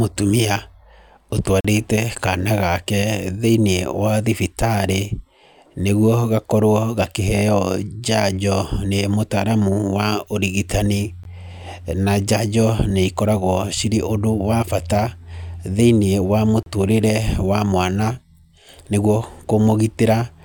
mũtumia, ũtwarĩte kana gake thĩinĩ wa thibitarĩ, nĩguo gakorwo gakĩheo njanjo nĩ mũtaramu wa ũrigitani, na njanjo nĩ ikoragwo cirĩ ũndũ wa bata, thĩinĩ wa mũtũrĩre wa mwana, nĩguo kũmũgitĩra